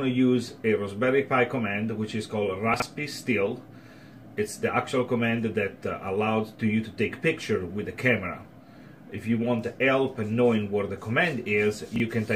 use a Raspberry Pi command, which is called raspi still. It's the actual command that uh, allows to you to take picture with the camera. If you want help knowing where the command is, you can type